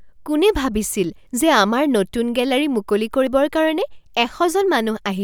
কোনে ভাবিছিল যে আমাৰ নতুন গেলাৰী মুকলি কৰিবৰ কাৰণে এশ জন মানুহ